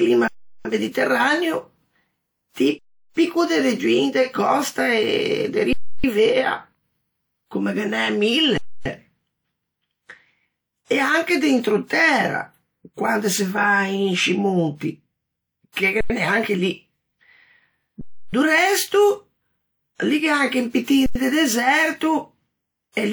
climma mediterraneo, tipico de regioin de còsta e de rivea, comme ghe n'é mille, e anche de introtæra, quande se va in scî monti, che ghe n'é anche lì. Do resto, lì gh'é anche un pittin de deserto, e